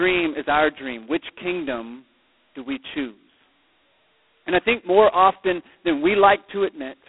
dream is our dream? Which kingdom do we choose? And I think more often than we like to admit,